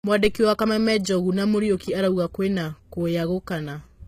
Mwandĩki wa Kameme Njogu wa Mũriuki arauga kwĩna kũgayũkana